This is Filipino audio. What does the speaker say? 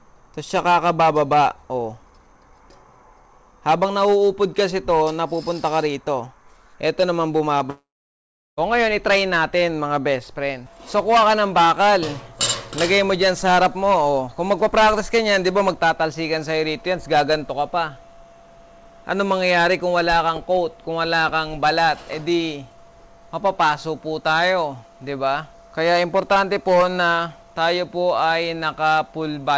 Tapos siya kakabababa. Oh. Habang nauupod kasi to, napupunta ka rito. Ito naman bumababa. O ngayon, itry natin mga best friend. So kuha ka ng bakal. Lagay mo dyan sa harap mo. Oh. Kung magpa-practice ka niyan, di ba magtatalsikan sa rito yan, gaganto ka pa. Ano mangyayari kung wala kang coat, kung wala kang balat? E di, mapapaso po tayo. Di ba? Kaya importante po na tayo po ay naka full